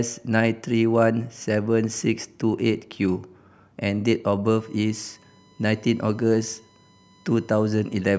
nine three one seven six two Eight Q and date of birth is nineteen August two thousand